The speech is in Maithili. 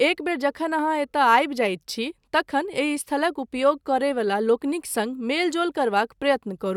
एक बेर जखन अहाँ एतय आबि जाइत छी, तखन एहि स्थलक उपयोग करय वला लोकनिक सङ्ग मेलजोल करबाक प्रयत्न